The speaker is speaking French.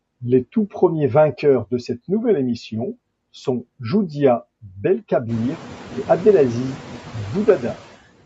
Les tout premiers vainqueurs de cette nouvelle émission sont Joudia Belkabir et Abdelaziz Bouhdada.